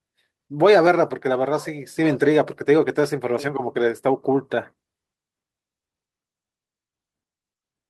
Voy a verla porque la verdad sí, sí me intriga, porque te digo que toda esa información como que está oculta.